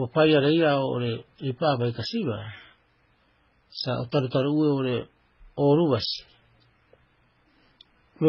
bopaiareiia oo'ore eipa'oo abai kasibaa sa o tarutaru'ueu oo'ore ooru basi